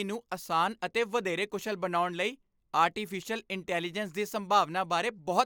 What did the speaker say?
ਨੂੰ ਅਸਾਨ ਅਤੇ ਵਧੇਰੇ ਕੁਸ਼ਲ ਬਣਾਉਣ ਲਈ ਆਰਟੀਫਿਸ਼ਲ ਇੰਟੈਲੀਜੈਂਸ ਦੀ ਸੰਭਾਵਨਾ ਬਾਰੇ ਬਹੁਤ